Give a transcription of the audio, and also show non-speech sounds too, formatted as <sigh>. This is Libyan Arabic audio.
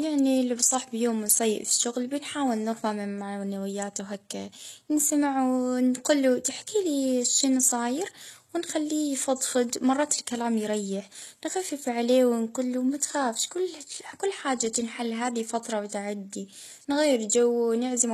<hesitation> خيرك <hesitation> أحكيلي شو صاير معاك؟ <hesitation> أسمع آني معاك <hesitation> نجدروا نطلعوا ونشربوا حاجة و <hesitation> وتفضفض يعني